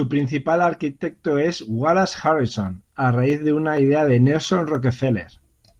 principal arquitecto es Wallace Harrison a raíz de una idea de Nelson Rockefeller.